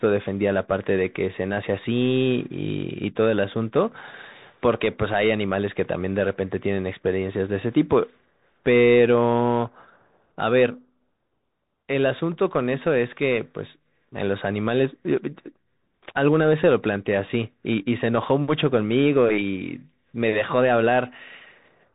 defendía la parte de que se nace así y, y todo el asunto, porque pues hay animales que también de repente tienen experiencias de ese tipo. Pero, a ver, el asunto con eso es que, pues, en los animales, yo- yo- alguna vez se lo planteé así y, y se enojó mucho conmigo y me dejó de hablar.